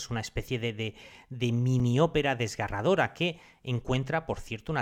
una especie de, de mini ópera desgarradora que encuentra, por cierto, una